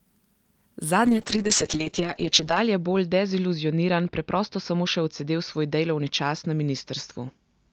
Zadnja tri desetletja je čedalje bolj deziluzioniran preprosto samo še odsedel svoj delovni čas na ministrstvu.